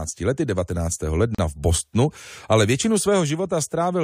lety 19. ledna v Bostonu, ale většinu svého života strávil